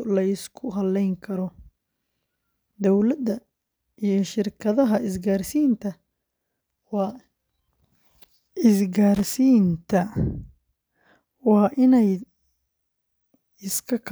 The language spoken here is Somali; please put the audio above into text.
dowlaada iyo shirkaadaha isgar sinta waa isgar sinta waa in ee iska